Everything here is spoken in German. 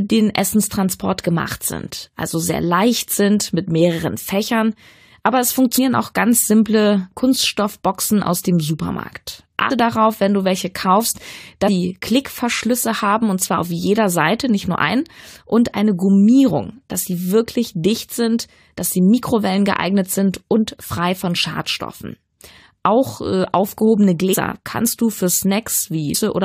den Essenstransport gemacht sind. Also sehr leicht sind, mit mehreren Fächern. Aber es funktionieren auch ganz simple Kunststoffboxen aus dem Supermarkt. Achte darauf, wenn du welche kaufst, dass sie Klickverschlüsse haben und zwar auf jeder Seite, nicht nur ein, und eine Gummierung, dass sie wirklich dicht sind, dass sie Mikrowellen geeignet sind und frei von Schadstoffen. Auch äh, aufgehobene Gläser kannst du für Snacks wie Nüsse oder